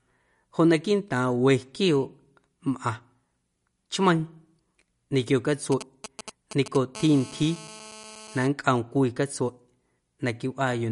joꞌ naquiiꞌntaaⁿ we quiooꞌmꞌaⁿ chmeiiⁿ ñequio catsueꞌ neiⁿcooꞌti ntyjii na nncꞌoom cwii catsueꞌ naquiiꞌ wꞌaa yuu